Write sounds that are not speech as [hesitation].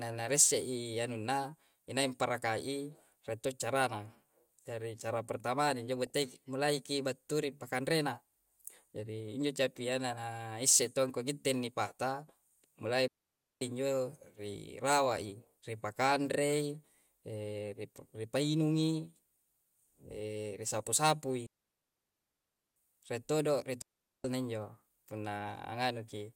punanaresse i ianna inae parakai'i raco carana. Jari, cara pertamanya injo, wotek mulai ki batturi pakanrena, jari injo capia na na [hesitation] iseng tong kogitte ni paata, mulai injo, ri rawai'i, ri pakandre, [hesitation] ri painungi, [hesitation] ri saposapui, retoddo, ritual-ritualnya injo. Punna, nganu ki